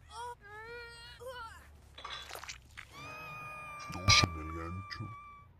Dos en el gancho.